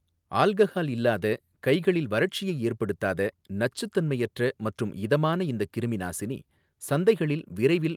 alcohol இல்லாத, கைகளில் வறட்சியை ஏற்படுத்தாத, நச்சுத்தன்மையற்ற மற்றும் இதமான இந்த கிருமிநாசினி சந்தைகளில் விரைவில்